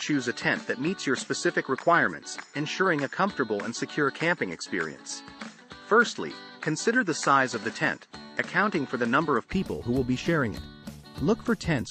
choose a tent that meets your specific requirements, ensuring a comfortable and secure camping experience. Firstly, consider the size of the tent, accounting for the number of people who will be sharing it. Look for tents